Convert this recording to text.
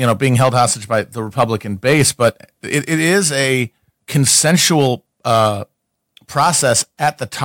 know being held hostage by the republican base but it, it is a consensual uh, process at the top